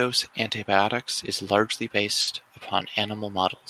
antibiotics is largely based upon animal models.